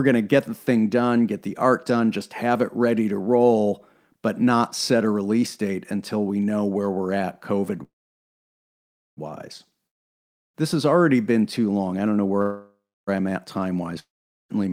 going to get the thing done, get the art done, just have it ready to roll, but not set a release date until we know where we're at COVID wise. This has already been too long. I don't know where I'm at time wise, certainly